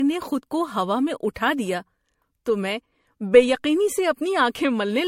نے خود کو ہوا میں اٹھا دیا تو میں بے یقینی سے اپنی آنکھیں ملنے